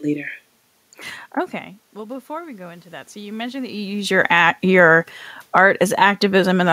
later. Okay. Well, before we go into that, so you mentioned that you use your your art as activism, and